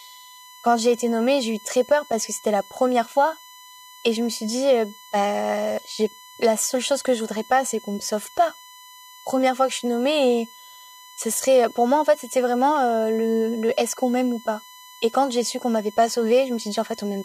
quand j'ai été nommée, j'ai eu très peur parce que c'était la première fois. Et je me suis dit, euh, bah, la seule chose que je voudrais pas, c'est qu'on me sauve pas. Première fois que je suis nommée et ce serait, pour moi, en fait, c'était vraiment euh, le, est-ce qu'on m'aime ou pas. Et quand j'ai su qu'on m'avait pas sauvée, je me suis dit, en fait, on m'aime